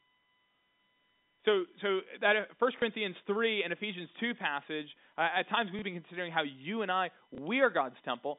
So, so that 1 uh, Corinthians 3 and Ephesians 2 passage, uh, at times we've been considering how you and I, we are God's temple,